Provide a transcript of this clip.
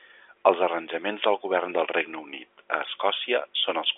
Els arranjaments del Govern del Regne Unit a Escòcia són els